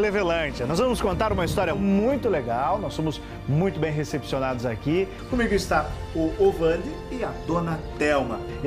Clevelândia. Nós vamos contar uma história muito legal, nós somos muito bem recepcionados aqui. Comigo está o Ovandi e a Dona Telma. E